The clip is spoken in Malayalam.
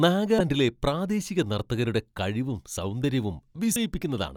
നാഗാലാൻഡിലെ പ്രാദേശിക നർത്തകരുടെ കഴിവും സൗന്ദര്യവും വിസ്മയിപ്പിക്കുന്നതാണ്.